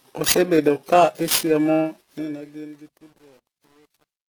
Osebedo ka isiemo ni ne gin gi tudruok gi wechego